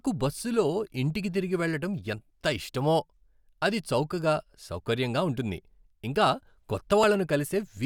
బస్సులో ఇంటికి తిరిగి వెళ్ళటం ఎంత ఇష్టమో. అది చౌకగా, సౌకర్యంగా ఉంటుంది, ఇంకా కొత్తవాళ్ళను కలిసే